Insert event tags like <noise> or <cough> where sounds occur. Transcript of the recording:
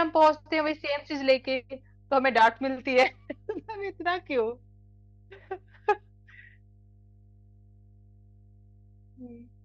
हम पहुंचते हैं वही सेम चीज लेके तो हमें डांट मिलती है <laughs> तो हम इतना क्यों <laughs> हम्म,